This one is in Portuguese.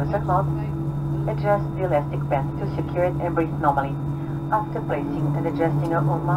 and mouth, Adjust the elastic band to secure it and breathe normally. After placing and adjusting your own